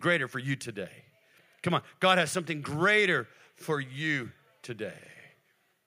greater for you today. Come on, God has something greater for you today.